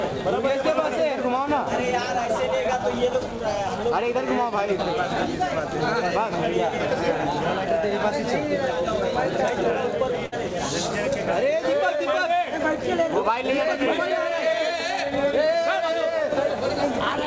है बराबर इसके पास है घुमाओ ना अरे यार ऐसे लेगा तो ये लोग तो पूरा है अरे इधर घुमाओ भाई बस तेरे पास ही चल अरे दीपक दीपक मोबाइल ले ले